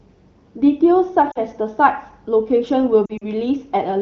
details such as the site's location will be released at a